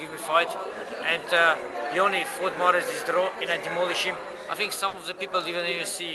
give me fight, and uh, only fought Mares is draw, and I demolish him. I think some of the people didn't even see